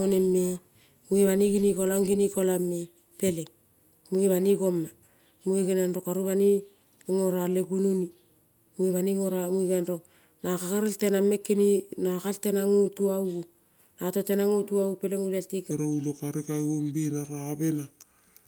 oneng me, munge banoi gerekolong gerekolong me peleng, munge banoi gongme. Munge geniong rong karu banoi ngo rong le gunoni, munge banoi ngo rong ngeniong rong ka gerel tenang meng nongo kagerel tenang ngo tuou-ong. Nongo tong tenang ngo tuou-ong peleng olial te kere ulo kari ka gibong bena robe nang,